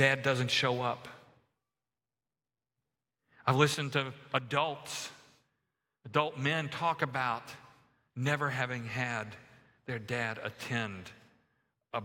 dad doesn't show up. I've listened to adults, adult men talk about never having had their dad attend a